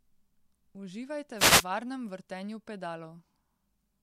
Uživajte v varnem vrtenju pedalov.